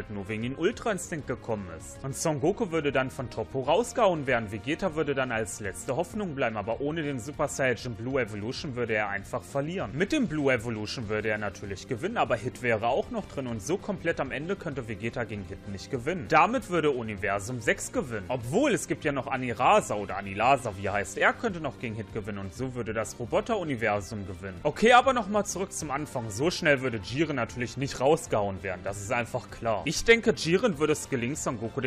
nur wegen den Ultra Instinkt gekommen ist. Und Son Goku würde dann von Toppo rausgehauen geworden wären. Vegeta würde dann als letzte Hoffnung bleiben, aber ohne den Super Saiyan Blue Evolution würde er einfach verlieren. Mit dem Blue Evolution würde er natürlich gewinnen, aber Hit wäre auch noch drin und so komplett am Ende könnte Vegeta gegen Hit nicht gewinnen. Damit würde Universum 6 gewinnen. Obwohl, es gibt ja noch Anirasa oder Anilasa, wie heißt. Er könnte noch gegen Hit gewinnen und so würde das Roboter-Universum gewinnen. Okay, aber nochmal zurück zum Anfang. So schnell würde Jiren natürlich nicht rausgehauen werden, das ist einfach klar. Ich denke, Jiren würde es gelingen, Son Goku